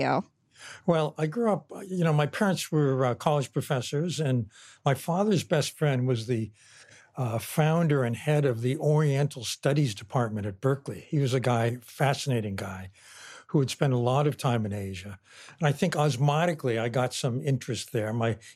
you. Well, I grew up, you know, my parents were uh, college professors, and my father's best friend was the uh, founder and head of the Oriental Studies Department at Berkeley. He was a guy, fascinating guy, who had spent a lot of time in Asia. And I think osmotically, I got some interest there. My,